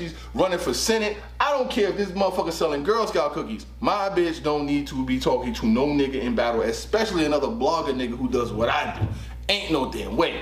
she's running for senate. I don't care if this motherfucker selling Girl Scout cookies. My bitch don't need to be talking to no nigga in battle, especially another blogger nigga who does what I do. Ain't no damn way.